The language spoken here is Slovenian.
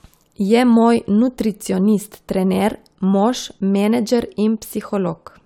Je moj nutricionist, trener, mož, menedžer in psiholog.